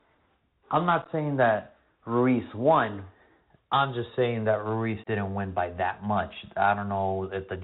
I'm not saying that Ruiz won. I'm just saying that Ruiz didn't win by that much. I don't know if the